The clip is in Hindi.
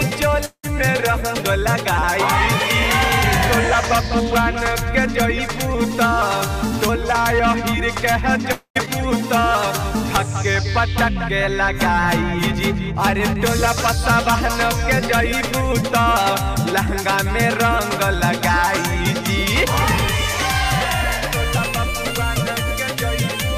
चोली में रंग लगाई जी टोला बबुआन के पूता तोला अहिर के जईबूता धक्के पटके लगाई जी अरे टोला पता बहन के पूता लहंगा में रंग लगाई जी